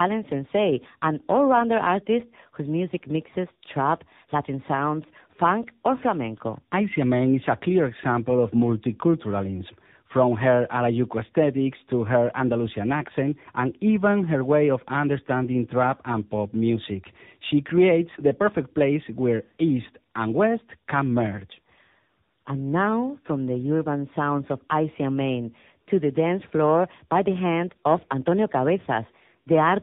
Kalen Sensei, an all rounder artist whose music mixes trap, Latin sounds, funk, or flamenco. Icy Amane is a clear example of multiculturalism, from her Harajuku aesthetics to her Andalusian accent, and even her way of understanding trap and pop music. She creates the perfect place where East and West can merge. And now, from the urban sounds of Icy Amane to the dance floor by the hand of Antonio Cabezas, the